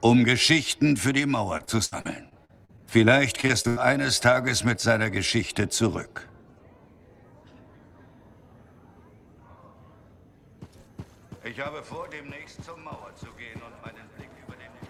um Geschichten für die Mauer zu sammeln. Vielleicht kehrst du eines Tages mit seiner Geschichte zurück. Ich habe vor,